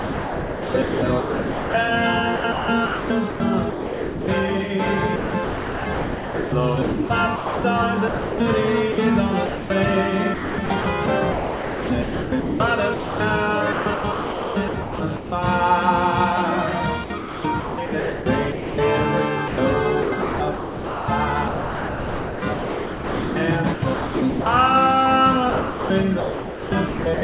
is loaded, lots of toys and goodies on the sleigh, and everybody's child.